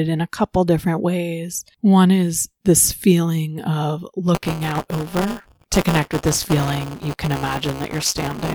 in a couple different ways. One is this feeling of looking out over, to connect with this feeling, you can imagine that you're standing